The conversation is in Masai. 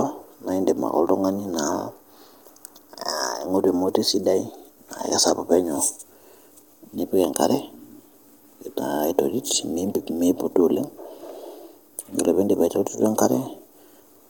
naa iindim ake oltungani naa aing'oru emoti sidai esapuk enyoo npik enkare naa aitorit mimput dei oleng, ore piindip aitorito enkare